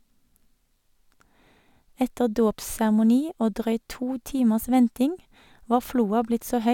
Etter dåpsseremoni og drøyt to timers venting var floa blitt så høy